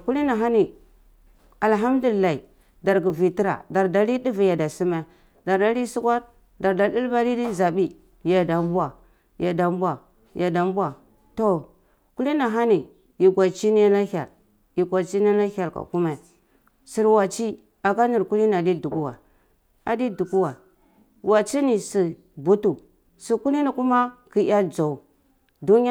kulini ana hani alhamdulillah dar ka vi tira dar da nei duve yada sumeh dar da leh swarar dar da dalbarai zabi ya da mbwa ga da mbwa kulini ahani yi gwaidn ana hyel yi guichini ana hyel ko kume sur watchi aka mi kulini adi dukweu weh hatsi ni su mbatu sur kolini koma kaya dzau dunya